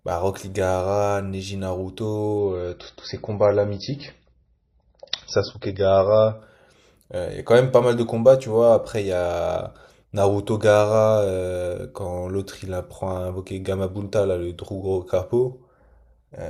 bah, Rock Lee Gaara, Neji Naruto, euh, tous tous ces combats là mythiques, Sasuke Gaara, euh, il y a quand même pas mal de combats, tu vois. Après, il y a Naruto Gaara, euh, quand l'autre il apprend à invoquer Gamabunta, là, le Drugro Capo. Euh,